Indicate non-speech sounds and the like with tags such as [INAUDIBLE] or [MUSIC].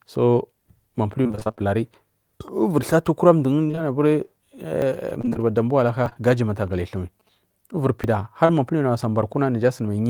mapilwu [UNINTELLIGIBLE] gasa bulari ivir thatu ukura mji [HESITATION] damboa laka goji ivir pida har manpihnu gasa barku yu